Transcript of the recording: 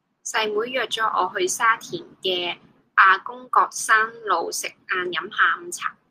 細妹約左我去沙田嘅亞公角山路食晏飲下午茶